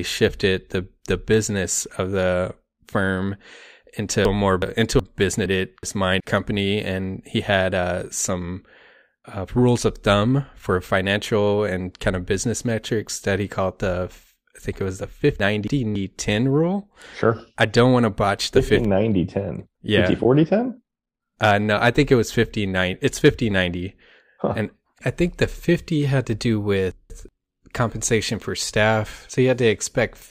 shifted the the business of the firm into into a more business minded company, and he had uh, some uh, rules of thumb for financial and kind of business metrics that he called the I think it was the 50 90 10 rule. Sure. I don't want to botch the 50, 50 90 10. Yeah. 50 40 10? Uh, no, I think it was 50 90. It's 50 90. Huh. And I think the 50 had to do with compensation for staff. So you had to expect